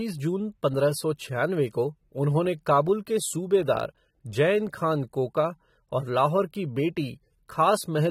जून पंद्रह सौ छयानवे को उन्होंने काबुल के सूबेदार जैन खान कोका और लाहौर की बेटी खास महल